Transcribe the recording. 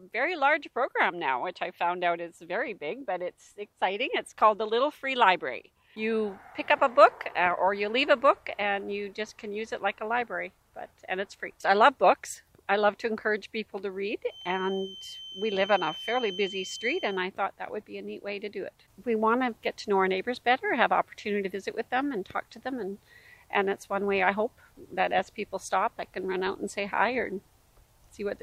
very large program now, which I found out is very big, but it's exciting. It's called the Little Free Library. You pick up a book uh, or you leave a book and you just can use it like a library, but and it's free. I love books. I love to encourage people to read, and we live on a fairly busy street, and I thought that would be a neat way to do it. We want to get to know our neighbors better, have opportunity to visit with them and talk to them, and and it's one way I hope that as people stop, I can run out and say hi or see what